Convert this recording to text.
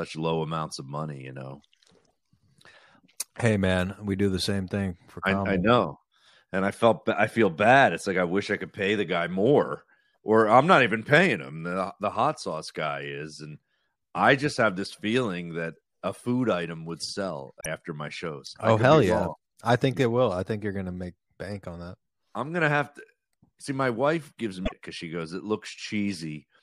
such low amounts of money, you know. Hey man, we do the same thing for. I, I, know, and I felt I feel bad. It's like I wish I could pay the guy more, or I'm not even paying him. The the hot sauce guy is, and I just have this feeling that a food item would sell after my shows. I oh hell yeah! I think it will. I think you're gonna make bank on that. I'm gonna have to see. My wife gives because she goes, "It looks cheesy."